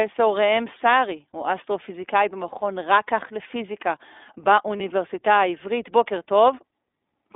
ראם סארי, הוא אסטרופיזיקאי במכון רקח לפיזיקה באוניברסיטה העברית. בוקר טוב.